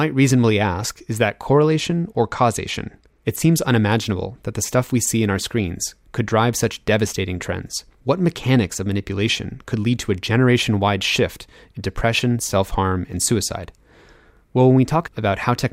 might reasonably ask is that correlation or causation? It seems unimaginable that the stuff we see in our screens could drive such devastating trends. What mechanics of manipulation could lead to a generation wide shift in depression, self harm, and suicide? Well, when we talk about how